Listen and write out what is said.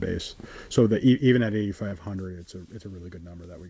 base. So even at 8,500, it's a it's a really good number that we